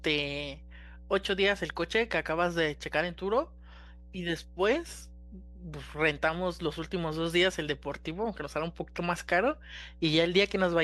este 8 días el coche que acabas de checar en Turo Y después pues, rentamos los últimos dos días el deportivo, aunque nos sale un poquito más caro. Y ya el día que nos